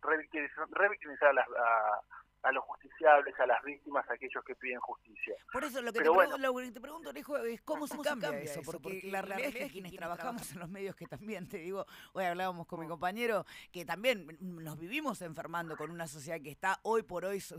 revictimizar las, a, a los justiciables, a las víctimas, a aquellos que piden justicia. Por eso lo que, te, pregunto, lo pregunto, es cómo se cambia eso, porque la realidad es que quienes trabajamos en los medios, que también te digo, hoy hablábamos con mi mm. compañero, que también nos vivimos enfermando con una sociedad que está hoy por hoy